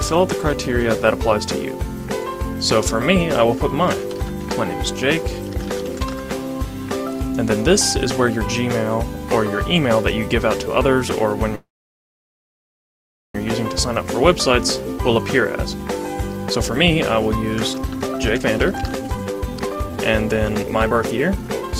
fill out the criteria that applies to you. So for me, I will put mine. My name is Jake, and then this is where your Gmail or your email that you give out to others or when you're using to sign up for websites will appear as. So for me, I will use Jake Vander and then my birth year,